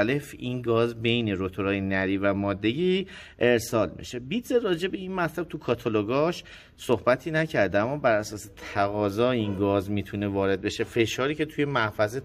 این گاز بین روتورهای نری و مادگی ارسال میشه بیتز راجع به این مطلب تو کاتالوگاش صحبتی نکرده اما بر اساس تقاضا این گاز میتونه وارد بشه فشاری که توی محفظه